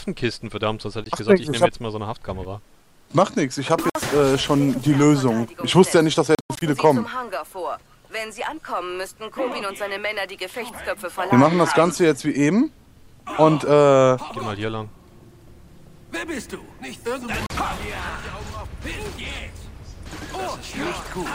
Waffenkisten, verdammt. Sonst hätte ich gesagt, ich nehme jetzt mal so eine Haftkamera. Macht nichts, ich habe jetzt äh, schon die Lösung. Ich wusste ja nicht, dass da jetzt so viele kommen. Wenn sie ankommen, müssten Kobin und seine Männer die Gefechtsköpfe verlassen. Wir machen das Ganze jetzt wie eben. Und äh. Geh mal hier lang. Wer bist du? Nicht irgendwo. Oh, das nicht gut.